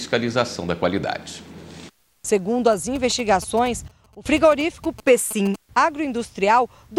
fiscalização da qualidade. Segundo as investigações, o frigorífico Pecim Agroindustrial, do